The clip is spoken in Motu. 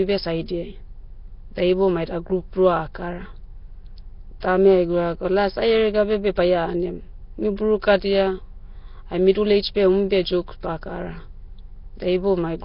beh saidiai. Da iboumai da group rua akara. Da ame hegiro aga las ai eregabe beh baia anem. Mui burukadia, hai middle age beh umbeh jokes bakara. Da iboumai